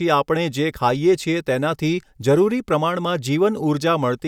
આપણે જે ખાઈએ છીએ તેનાથી જરૂરી પ્રમાણમાં જીવનઊર્જા મળતી